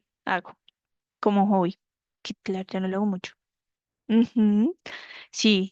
hago. como hobby, que claro, ya no lo hago mucho. Ujú, Sí,